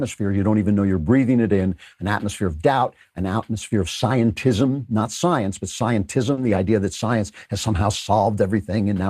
atmosphere. You don't even know you're breathing it in an atmosphere of doubt, an atmosphere of scientism, not science, but scientism, the idea that science has somehow solved everything and now